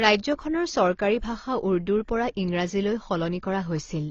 ৰাজ্যখনৰ চৰকাৰী ভাষা উৰ্দুৰ পৰা ইংৰাজীলৈ সলনি কৰা হৈছিল।